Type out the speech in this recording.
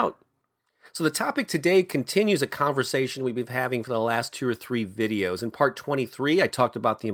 out. So, the topic today continues a conversation we've been having for the last two or three videos. In part 23, I talked about the